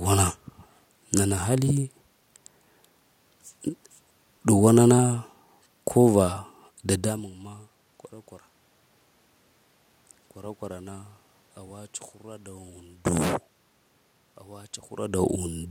ɗughwana nana haliyi? Ɗughwana na ko va dadamuŋ ma kwara-kwara kwara-kwara na awa cuhura da undu, gwa cuhura